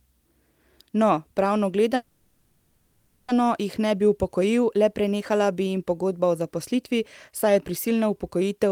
No, pravno gledano jih ne bi upokojil, le prenehala bi jim pogodba o zaposlitvi, saj je prisilna upokojitev